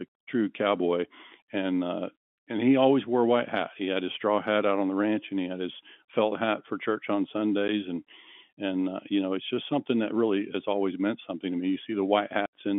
the true cowboy, and uh, and he always wore white hat. He had his straw hat out on the ranch, and he had his felt hat for church on Sundays, and and uh, you know, it's just something that really has always meant something to me. You see the white hats in.